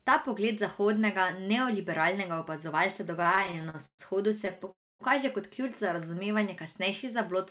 Ta pogled zahodnega neoliberalnega opazovalca dogajanja na vzhodu se pokaže kot ključ za razumevanje kasnejših zablod